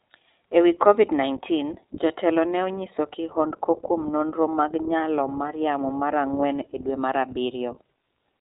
E wi Covid-19, jotelo ne onyiso kihondko kuom nonro mag nyalo mar yamo mar ang'wen e dwe mar abiriyo.